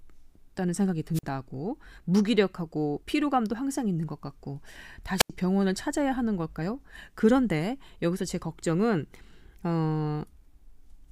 두렵다는 생각이 든다고 무기력하고 피로감도 항상 있는 것 같고 다시 병원을 찾아야 하는 걸까요? 그런데 여기서 제 걱정은 어,